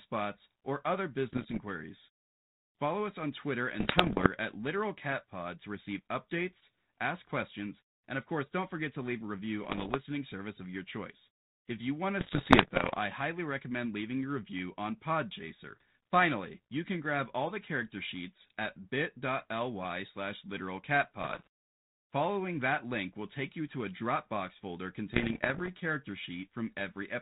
spots, or other business inquiries. Follow us on Twitter and Tumblr at Literal Cat Pod to receive updates, ask questions, and of course, don't forget to leave a review on the listening service of your choice. If you want us to see it though, I highly recommend leaving your review on Podchaser. Finally, you can grab all the character sheets at bit.ly slash literalcatpod. Following that link will take you to a Dropbox folder containing every character sheet from every